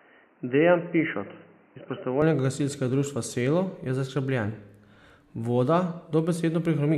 Dejan Pišot iz Prostovoljnega gasilskega društva Selo je zaskrbljen: "Voda dobesedno prihrumi